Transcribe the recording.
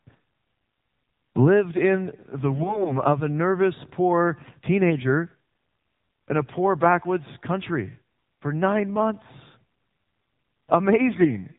lived in the womb of a nervous, poor teenager in a poor backwoods country for nine months. Amazing.